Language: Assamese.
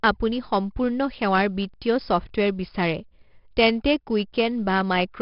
আপুনি সম্পূৰ্ণ সেৱাৰ বিত্তীয় ছফ্টৱেৰ বিচাৰে, তেন্তে কুইকেন বা